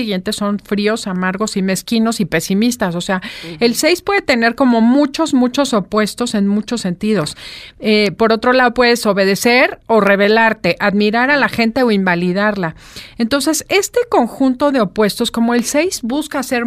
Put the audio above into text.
siguiente son fríos, amargos y mezquinos y pesimistas. O sea, el 6 puede tener como muchos, muchos opuestos en muchos sentidos. Eh, por otro lado, puedes obedecer o rebelarte, admirar a la gente o invalidarla. Entonces, este conjunto de opuestos, como el 6 busca ser